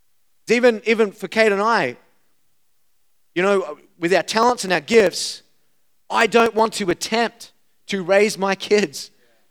Even, even for Kate and I, you know, with our talents and our gifts, I don't want to attempt to raise my kids